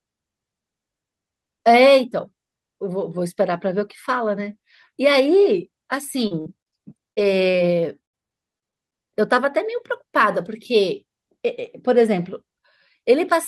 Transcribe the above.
É, então, eu vou, vou esperar para ver o que fala, né? E aí, assim, é, eu tava até meio preocupada, porque, é, é, por exemplo, ele